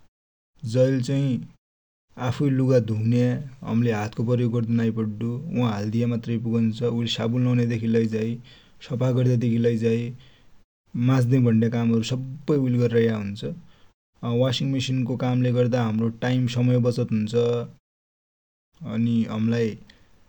जैले चाइ आफु लुगा हरु धुने हमिले हात लगौनु नाइ पड्डू, हमिले त्या हाल्दिया मात्रै पुगन्छ। उइले साबुन लगौने देखि लैझाइ सफा गर्ने देखि लैझाइ ,माझ्ने देखि लैझाइ सब्बै उइले गरिरहेको हुछ। वासिङ मेसिन को काम ले गर्दा हमरो टाइम समय बचत हुन्छ । अनि हम्लाइ